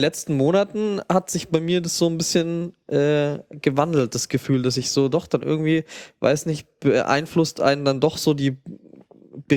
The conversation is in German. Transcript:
letzten Monaten hat sich bei mir das so ein bisschen äh, gewandelt, das Gefühl, dass ich so doch dann irgendwie, weiß nicht, beeinflusst einen dann doch so die